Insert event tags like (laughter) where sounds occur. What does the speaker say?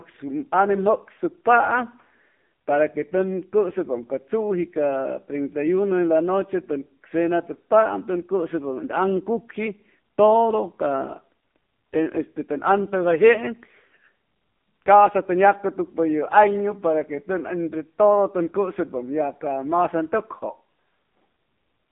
ane (hesitation) mʉcsucpaam para que tʉn cʉsʉypam ca tzuji ca treinta y uno en la noche tʉn cenachʉcpaam tʉn cʉsʉypam aŋcucji todo ca este tʉn an tʉgay jeeŋ ca'sa tʉn yacʉtucpa yʉ añu para que tʉn entre todo tʉn cʉsʉypam ya a masaŋ tʉkjʉ